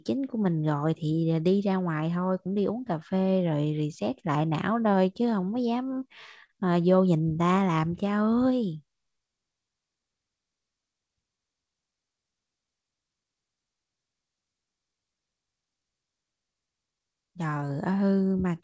chính của mình rồi thì à, đi ra ngoài thôi cũng đi uống cà phê rồi reset lại não thôi chứ không có dám à, vô nhìn người ta làm cha ơi trời ơi mà